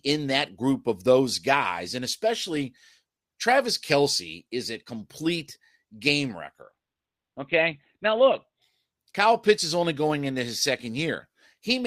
in that group of those guys. And especially Travis Kelce is a complete – game wrecker. Okay. Now, look, Kyle Pitts is only going into his second year. He